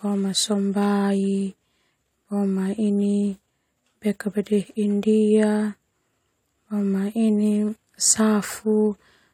boma Sonbai, boma ini India, boma ini Safu.